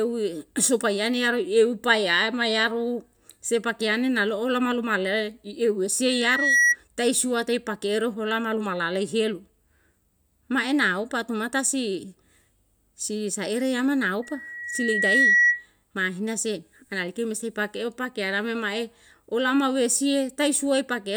eu sopa iane yaro i eu pae ya ma yaru se pakean ne na lo'o lo ma lu ma le i eu wesia yaru tae sua tae pake ero hulama luma lalei helu ma ena o patma tasi si saere yama na opa sili dai ma akhirnya se ana leke mese pake eu pake yalama ma'e olama we sie tae suae pake